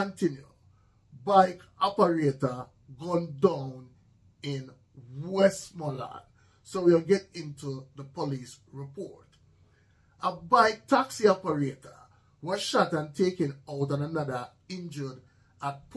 continue. Bike operator gone down in Westmoreland. So we'll get into the police report. A bike taxi operator was shot and taken out and another injured at